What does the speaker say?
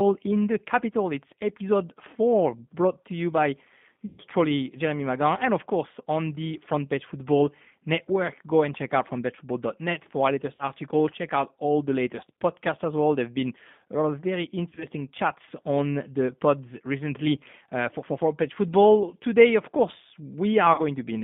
in the Capital. It's episode 4 brought to you by yours truly, Jeremy Magan, and of course on the Front Page Football Network. Go and check out frontpagefootball.net for our latest article. Check out all the latest podcasts as well. There have been a lot of very interesting chats on the pods recently uh, for, for Front Page Football. Today, of course, we are going to be in the